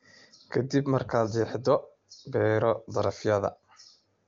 Ka dib markaad jeexdo, beero darafyada